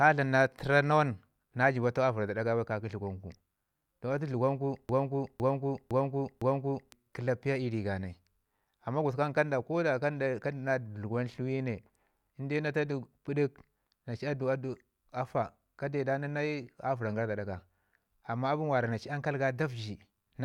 ka dlam na təra nawan na jəba tau a vəra da aɗa ga bai ka ki dləkwangu, toh atu tləkwangu kəlapiya i rii ga amman gususgu ko da ka ni na kanida dləkwan tləwayau ne indai na tadu pədək na ci aduwau aduwai afa kade da nin avəran gara da aɗa ga. Amman abən mi ci ankai ka dauci